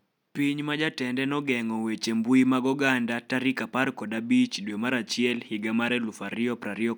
Piny ma jatende nogeng'o weche mbui mag oganda 15 dwe mar achiel higa mar 2021